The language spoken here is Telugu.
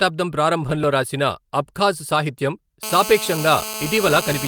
శతాబ్దం ప్రారంభంలో రాసిన అబ్ఖాజ్ సాహిత్యం సాపేక్షంగా ఇటీవల కనిపించింది.